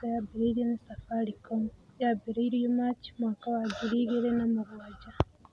yambĩrĩirio nĩ Safaricom. Yambĩrĩirio Machi mwaka wa ngiri igĩrĩ na mũgwanja.